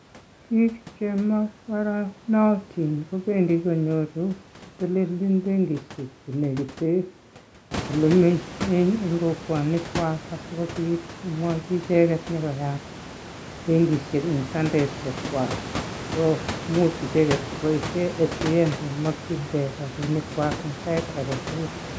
Bik chemakoronotin. kobendii konyoru silingisiek chenekiten olemi en kokwonikwak sikobiit komwochi icheget koyaat benkisiek en sentaisiek chwak sikomuch icheget koboishien ATM kocher rabinikchwak en saitagetugul